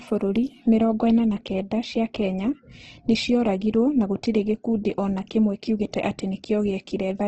bũrũri mirongo ina na kenda cia Kenya nĩ cioragirwo na gũtirĩ gĩkundi o na kĩmwe kĩugĩte atĩ nĩkĩo gĩekire